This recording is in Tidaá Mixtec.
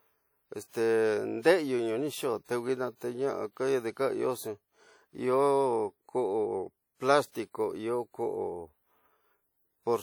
ndeyu no ñixoo tenuina fe ñana kanadi ka iyo ñxu, iyo koso plástico iyo koso